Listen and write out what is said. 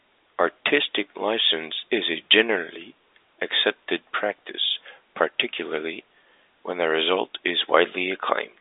Artistic license is a generally accepted practice, particularly when the result is widely acclaimed.